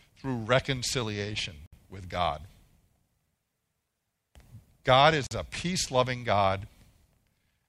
through reconciliation with God. God is a peace loving God